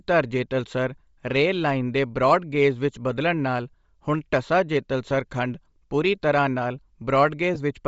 Jetalsar rail line ਦੇ broad gauge ਵਿੱਚ ਬਦਲਣ ਨਾਲ ਹੁਣ ਢਸਾ ਜੇਤਲਸਰ ਖੰਡ ਪੂਰੀ ਤਰ੍ਹਾਂ ਨਾਲ ਬ੍ਰੌਡਗੇਜ ਵਿੱਚ